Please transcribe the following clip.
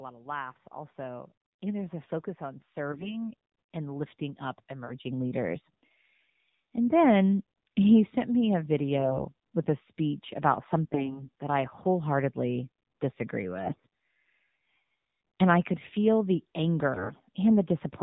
lot of laughs also, and there's a focus on serving and lifting up emerging leaders. And then he sent me a video with a speech about something that I wholeheartedly disagree with. And I could feel the anger and the